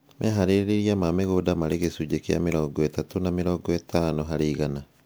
Meharĩria ma mĩgũnda marĩ gĩcunjĩ kĩa mĩrongo ĩtatũ na mĩrongo ĩtano harĩ igana